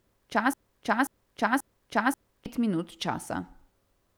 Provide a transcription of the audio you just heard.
Včasih pet minut časa.